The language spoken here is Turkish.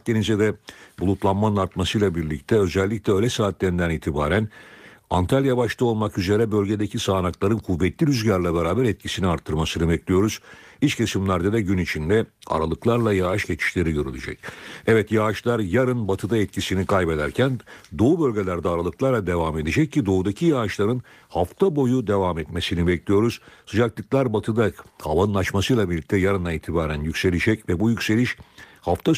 Akdeniz'de bulutlanmanın artmasıyla birlikte özellikle öğle saatlerinden itibaren Antalya başta olmak üzere bölgedeki sağanakların kuvvetli rüzgarla beraber etkisini arttırmasını bekliyoruz. İç kesimlerde de gün içinde aralıklarla yağış geçişleri görülecek. Evet yağışlar yarın batıda etkisini kaybederken doğu bölgelerde aralıklarla devam edecek ki doğudaki yağışların hafta boyu devam etmesini bekliyoruz. Sıcaklıklar batıda havanın açmasıyla birlikte yarına itibaren yükselecek ve bu yükseliş Hafta